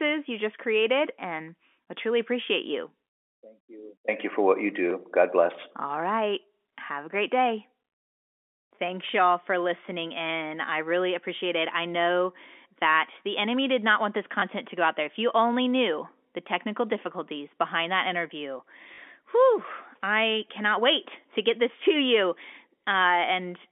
you just created. And I truly appreciate you. Thank you. Thank you for what you do. God bless. All right. Have a great day. Thanks, y'all, for listening in. I really appreciate it. I know that the enemy did not want this content to go out there. If you only knew the technical difficulties behind that interview, whew, I cannot wait to get this to you. Uh, and